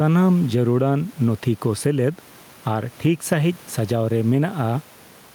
ᱥᱟᱱᱟᱢ ᱡᱟᱹᱨᱩᱲᱟᱱ ᱱᱚᱛᱷᱤ ᱠᱚ ᱥᱮᱞᱮᱫ ᱟᱨ ᱴᱷᱤᱠ ᱥᱟᱸᱦᱤᱡ ᱥᱟᱡᱟᱣᱨᱮ ᱢᱮᱱᱟᱜᱼᱟ